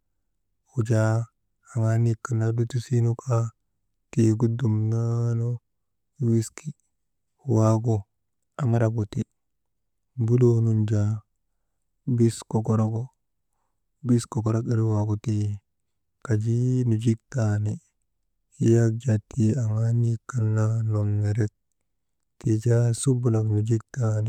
wujaa aŋaa niyek kan naa lutusii nu kaa tigu dumnaanu wiski. Waagu amaragu ti. Mbuloonun jaa biskokorogu, biskokok irik waagu tii kajii nujik taani, yak jaa tii aŋaa niyek kan naa nonnorek ti jaa subu nak nujik taani,